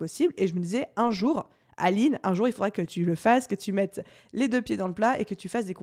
possible et je me disais un jour, Aline, un jour il faudra que tu le fasses, que tu mettes les deux pieds dans le plat et que tu fasses des